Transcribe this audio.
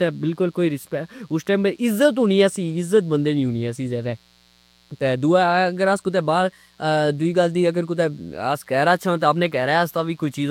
تہ اذت ہونی آ سی اذت بندے نی ہونی یا سی .دوا اس اگر بار دؤئی گل دی اگر کر اچھا تہ آپنے کر واستہ وی کج چیزاں